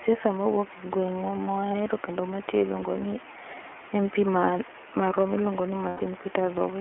josiasa mawuok e gwengwa ma wahero kendo matiyo iluongo ni Mp marwa miluongo ni Martin peters